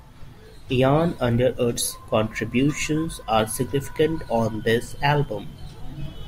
Ian Underwood's contributions are significant on this album.